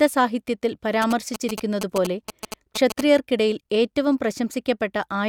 സാഹിത്യത്തിൽ പരാമർശിച്ചിരിക്കുന്നതുപോലെ, ക്ഷത്രിയർക്കിടയിൽ ഏറ്റവും പ്രശംസിക്കപ്പെട്ട